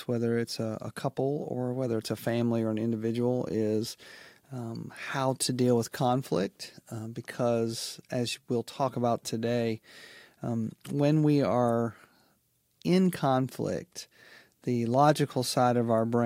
whether it's a, a couple or whether it's a family or an individual, is um, how to deal with conflict um, because, as we'll talk about today, um, when we are in conflict, the logical side of our